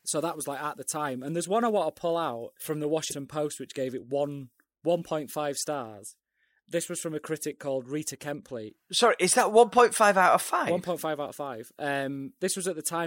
So that was like at the time. And there's one I want to pull out from the Washington Post, which gave it one 1.5 stars. This was from a critic called Rita Kempley. Sorry, is that 1.5 out of 5? 1.5 out of 5. Um, this was at the time